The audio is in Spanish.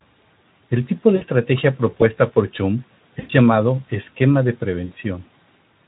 El tipo de estrategia propuesta por Chum llamado esquema de prevención.